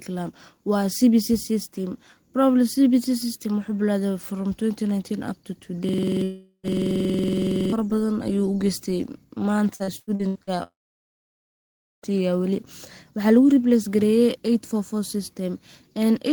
curriculum ee badan bu u geyste manta studenka waxa lagu base gareye manhajka